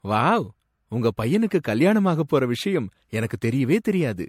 Wow! உங்க பையனுக்கு கல்யாணம் ஆகப்போற விஷயம் எனக்கு தெரியவே தெரியாது!